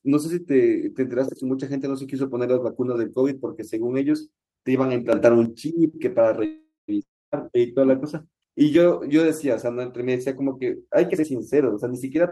No sé si te, te enteraste que mucha gente no se quiso poner las vacunas del COVID porque según ellos te iban a implantar un chip que para revisar y toda la cosa. Y yo, yo decía, o sea, no, entre mí decía como que hay que ser sincero, o sea, ni siquiera a